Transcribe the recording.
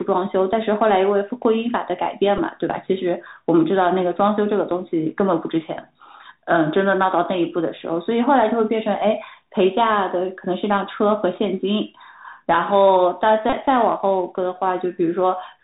装修，但是后来因为婚姻法的改变嘛，对吧？其实我们知道那个装修这个东西根本不值钱，嗯，真的闹到那一步的时候，所以后来就会变成，哎，陪嫁的可能是辆车和现金，然后，但再再往后搁的话，就比如说，